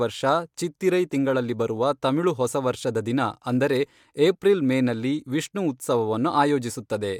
ಚಿತ್ತಿರೈ ತಿಂಗಳಲ್ಲಿ ಬರುವ ತಮಿಳು ಹೊಸ ವರ್ಷದ ದಿನ, ಅಂದರೆ ಏಪ್ರಿಲ್ ಮೇನಲ್ಲಿ ವಿಷ್ಣು ಉತ್ಸವವನ್ನು ಆಯೋಜಿಸುತ್ತದೆ.